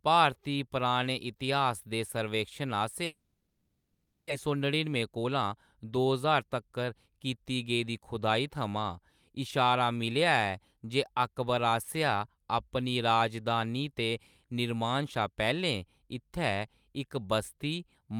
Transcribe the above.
भारती पराने इतेहास दे सर्वेक्षण आसेआ सौ नडिनुएं कोला दो ज्हार तक्कर कीती गेदी खुदाई थमां इशारा मिलेआ ऐ जे अकबर आसेआ अपनी राजधानी दे निर्माण शा पैह्‌‌‌लें इत्थै इक बस्ती,